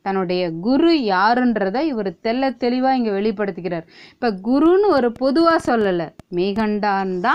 தன்னுடைய குரு யாருன்றதை இவர் தெல்ல தெளிவாக இங்கே வெளிப்படுத்திக்கிறார் இப்போ குருன்னு ஒரு பொதுவாக சொல்லலை மேகண்டான் தான்